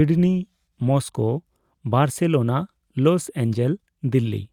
Sydney, Moscow, Barcelona, Los Angeles, Delhi